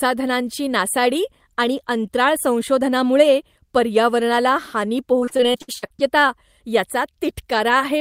संसाधनांची नासाडी आणि अंतराळ संशोधनामुळे पर्यावरणाला हानी पोहोचण्याची शक्यता, याचा तिटकारा आहे